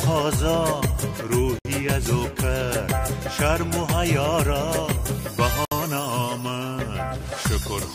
تقاضا روحی از او کرد شرم و حیارا را آمد شکر